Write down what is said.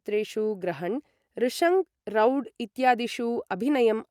चलच्चित्रेषु ग्रहण्, ऋषङग्, रौड् इत्यादिषु अभिनयम्